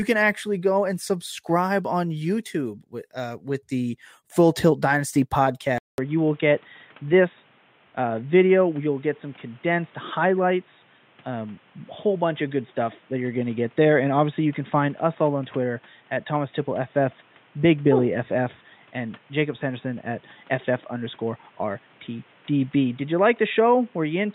can actually go and subscribe on YouTube with, uh, with the Full Tilt Dynasty podcast, where you will get this uh, video. You'll get some condensed highlights, um, whole bunch of good stuff that you're going to get there. And obviously, you can find us all on Twitter at Thomas Tipple FF, Big Billy FF, and Jacob Sanderson at FF underscore RTDB. Did you like the show? Were you